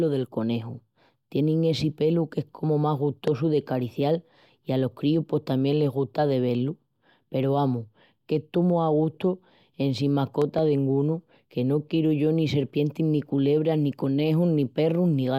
lo del coneju. Tienin essi pelu qu'es comu más gustosu de caricial i alos críus pos tamién les gusta de ve-lus. Peru amus, que estó mu a gustu en sin mascota dengunu, que no quieru yo ni serpientis ni culebras ni conejus ni perrus ni